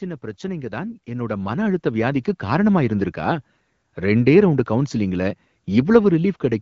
சின்ன பிரச்சனைங்க தான் என்னோட மனஅழுத்த வியாதிக்குக் காரணமா இருந்திருக்கா! ரெண்டே ரவுண்டு கவுன்சிலிங்ல இவ்வளவு ரிலீஃப்